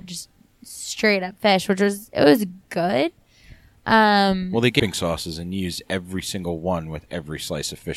just straight up fish, which was it was good. Um, well, they gave dipping sauces and you used every single one with every slice of fish